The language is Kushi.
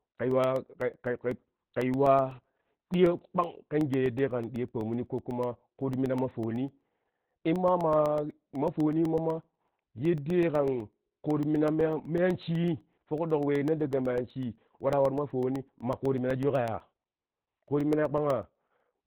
kɛ yuwaan kɛ kɛ kɛ yuwaa ɗiyon kpang kɛn gee yeddee kan ɗiyo pomuni ko kuma kuut mina ma fowoni in ma maa ma fowoni mo ma yeddee kan kuut mina me an sheeni toki dok wee yinna daga me an sheei we waraa war ma fowoni ɗuma kuut minajui ka yaa? Kuut minai kpangaa